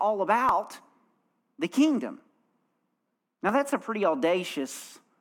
all about the kingdom. Now, that's a pretty audacious